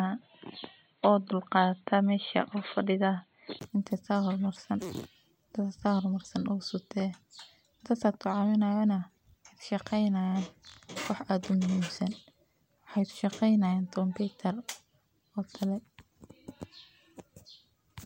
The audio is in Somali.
inaad dulqadato oo aad fadido dadka waa shaqeyni.